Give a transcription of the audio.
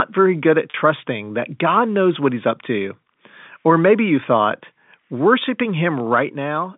very good at trusting that God knows what He's up to. Or maybe you thought, worshiping Him right now